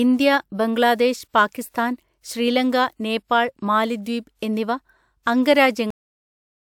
India, Bangladesh, Pakistan, Sri Lanka, Nepal, മാലിദ്വീപ് എന്നിവ അംഗരാജ്യങ്ങളിൽ